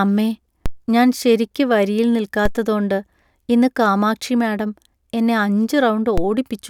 അമ്മേ, ഞാൻ ശരിയ്ക്ക് വരിയിൽ നിൽക്കാത്തതോണ്ട് ഇന്ന് കാമാക്ഷി മാഡം എന്നെ അഞ്ച് റൗണ്ട് ഓടിപ്പിച്ചു.